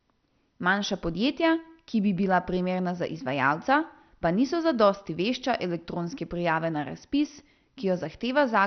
Manjša podjetja, ki bi bila primerna za izvajalca, pa niso zadosti vešča elektronske prijave na razpis, ki jo zahteva